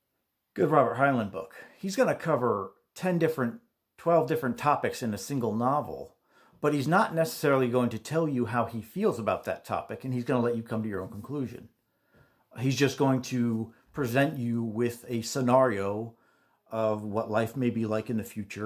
good Robert Heinlein book. He's going to cover 10 different, 12 different topics in a single novel, but he's not necessarily going to tell you how he feels about that topic, and he's going to let you come to your own conclusion. He's just going to present you with a scenario of what life may be like in the future